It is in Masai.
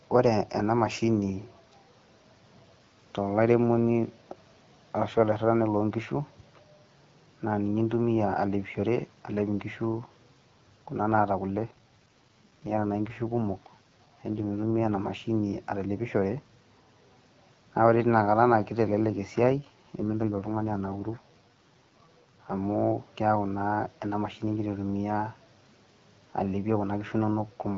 ore enamashini tolairemoni arashu olairrirrani lonkishu, na ninye intumia alepishore alep inkishu, kuna naata kule. Eniata nai nkishu kumok, na idim aitumia enamashini atalepishore. Na ore teina kata na kitelelek esiai, nimitoki oltung'ani anauru, amu keeku naa enamashini gira aitumia alepie kuna kishu nonok kumok,